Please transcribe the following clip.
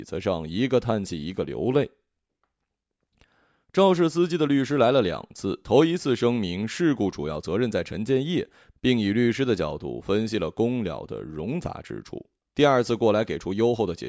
子上，一个叹气，一个流泪。肇事司机的律师来了两次，头一次声明事故主要责任在陈建业，并以律师的角度分析了公了的冗杂之处。第二次过来给出优厚的解